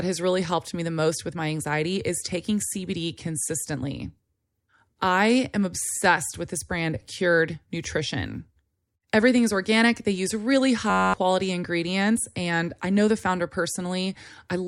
has really helped me the most with my anxiety is taking CBD consistently. I am obsessed with this brand, Cured Nutrition. Everything is organic. They use really high quality ingredients. And I know the founder personally. I